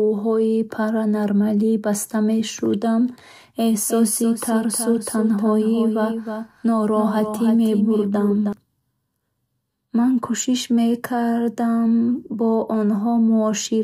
рӯҳҳои паранормалӣ баста мешудам, эҳсоси тарсу, танҳоӣ ва нороҳатӣ мебурдам. Ман кушиш мекардам бо онхо муошират